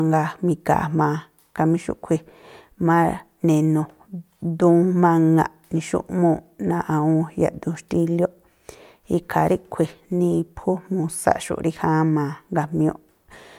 mangaa mi̱ga̱a̱ jma̱a, khamí xúꞌkhui̱ má ne̱nu̱ duun maŋa̱ꞌ, ni̱xu̱ꞌmúúꞌ náa̱ꞌ awúún yaꞌduun xtílióꞌ. Ikhaa ríꞌkhui̱ niphú musáꞌxu̱ꞌ rí jáma̱a gajmiúꞌ